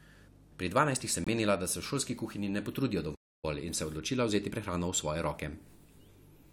Pri dvanajstih sem menila, da se v šolski kuhinji ne potrudijo dovolj, in se odločila vzeti prehrano v svoje roke.